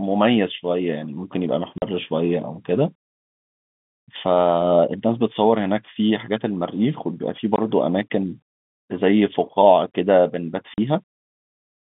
مميز شوية يعني ممكن يبقى محمر شوية او كده فالناس بتصور هناك في حاجات المريخ وبيبقى فيه برضو اماكن زي فقاعة كده بنبات فيها